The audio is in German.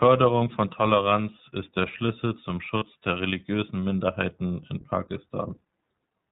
Förderung von Toleranz ist der Schlüssel zum Schutz der religiösen Minderheiten in Pakistan.